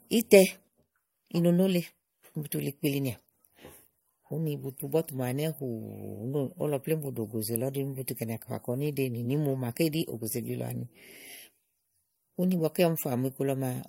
ìtɛìnonó bu tu li kpeli nìà úni butu bɔ́tù màawu ɛnɛ́ nùù úni ówó lɔ plém bu ɖò ògòzè lɔ ɔ́ɖi úni bu tu fà kɔ níɖe nì nímo màa kéɖí ògòzebi lɔ àni. úni ígbɔ ke ɔm fà mù iku lɔ maa